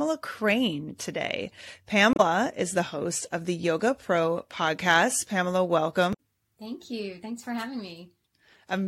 Crane today. Pamela is the host of the Yoga Pro podcast. Pamela, welcome. Thank you. Thanks for having me. I'm